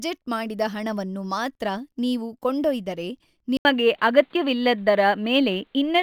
budget ಮಾಡಿದ ಹಣವನ್ನು ಮಾತ್ರ ನೀವು ಕೊಂಡೊಯ್ದರೆ, ನಿಮಗೆ ಅಗತ್ಯವಿಲ್ಲದ್ದರ ಮೇಲೆ ಇನ್ನಷ್ಟು